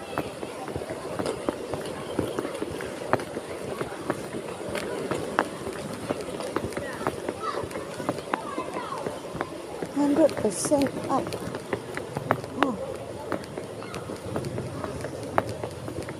100% up. Oh.